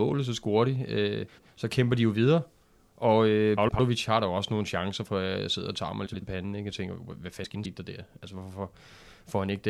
målet, så scorer de. Øh, så kæmper de jo videre. Og øh, Pavlovic har da også nogle chancer, for jeg øh, sidder og tager mig lidt til panden, ikke? Og tænker, hvad fanden skete der der? Altså, hvorfor får han ikke